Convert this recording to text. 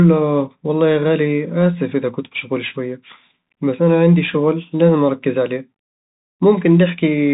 له: "والله يا غالي، آسف إذا كنت مشغول شوية، بس انا عندي شغل لازم أركز عليه ممكن نحكي